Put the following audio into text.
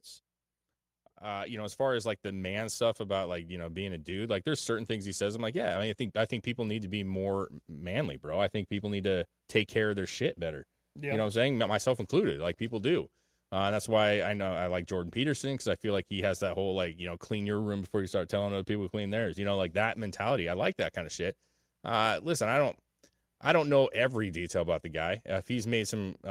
it's uh, you know, as far as like the man stuff about like you know being a dude, like there's certain things he says. I'm like, yeah, I mean, I think I think people need to be more manly, bro. I think people need to take care of their shit better. Yeah. You know what I'm saying? Myself included. Like people do. Uh, that's why I know I like Jordan Peterson because I feel like he has that whole like you know clean your room before you start telling other people to clean theirs. You know, like that mentality. I like that kind of shit. Uh, listen, I don't I don't know every detail about the guy. If he's made some